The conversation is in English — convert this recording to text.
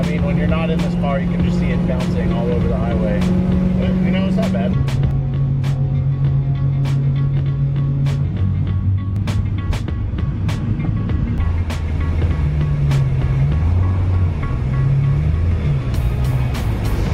I mean, when you're not in this car, you can just see it bouncing all over the highway. But, you know, it's not bad.